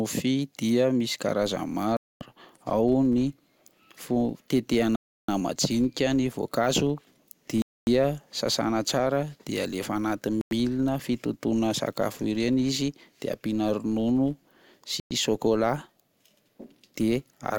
smoothie dia misy karazany maro ao ny fo-tetehana madinika ny voankazo dia sasana tsara de alefa anaty milina fitotoana sakafo ireny izy dia ampiana ronono sy chocolat de